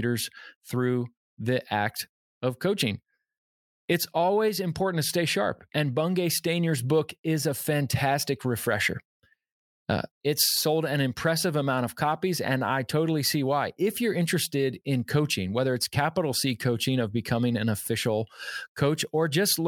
leaders through the act of coaching. It's always important to stay sharp, and Bungay Stanier's book is a fantastic refresher. Uh, it's sold an impressive amount of copies, and I totally see why. If you're interested in coaching, whether it's capital C coaching of becoming an official coach or just